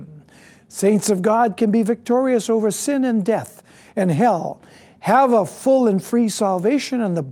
Saints of God can be victorious over sin and death and hell have a full and free salvation and the